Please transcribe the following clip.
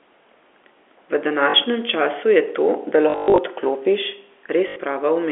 V današnjem času je to, da lahko odklopiš, res prava